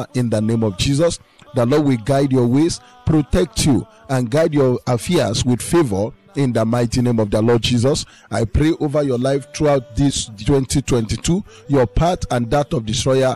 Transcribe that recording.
in the name of Jesus. The Lord will guide your ways, protect you, and guide your affairs with favor in the mighty name of the Lord Jesus. I pray over your life throughout this 2022. Your path and that of destroyer